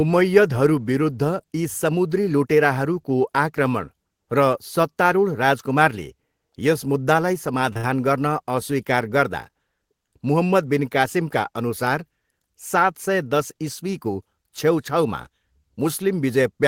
उमय्यदहरूविरुद्ध यी समुद्री लुटेराहरूको आक्रमण, र सत्तारूढ राजकुमारले यस मुद्दालाई समाधान गर्न अस्वीकार गर्दा, मुहम्मद बिन कासिमका अनुसार सात सय दस इस्वीको छेउछाउमा मुस्लिम विजय